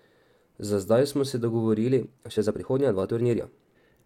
Za zdaj smo se dogovorili še za prihodnja dva turnirja.